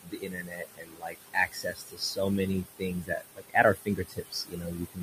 the internet and like access to so many things that like at our fingertips you know we can look